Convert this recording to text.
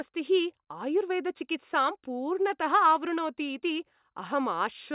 आयुर्वेदचिकित्सां पूर्णतः आवृणोति इति अहम्